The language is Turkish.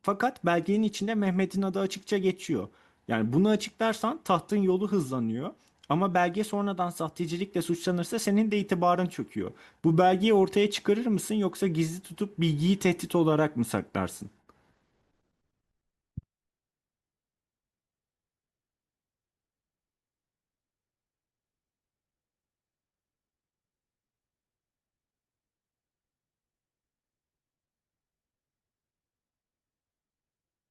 Fakat belgenin içinde Mehmet'in adı açıkça geçiyor. Yani bunu açıklarsan tahtın yolu hızlanıyor. Ama belge sonradan sahtecilikle suçlanırsa senin de itibarın çöküyor. Bu belgeyi ortaya çıkarır mısın yoksa gizli tutup bilgiyi tehdit olarak mı saklarsın?